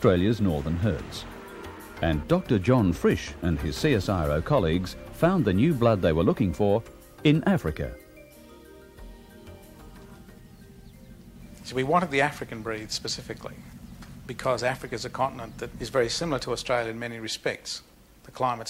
Australia's northern herds. And Dr John Frisch and his CSIRO colleagues found the new blood they were looking for in Africa. So we wanted the African breed specifically because Africa is a continent that is very similar to Australia in many respects. The climate's